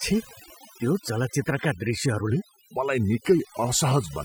छि! त्यो चलचित्रका दृश्यहरूले मलाई निकै असहज